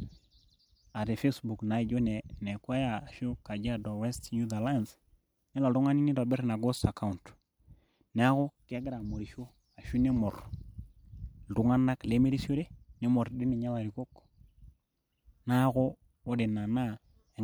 aa te Facebook naijo ine kweya ashuu kajiado west youth alliance